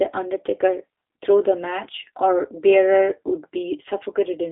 The Undertaker throw the match or Bearer would be suffocated in